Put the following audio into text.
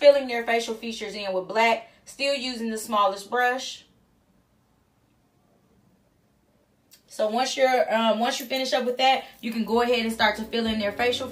filling their facial features in with black, still using the smallest brush. So once you're um, once you finish up with that, you can go ahead and start to fill in their facial